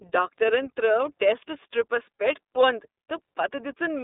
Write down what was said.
ڈاکٹرن ترٲو test strips پیٹھ پۄند تہ پتہ دِژن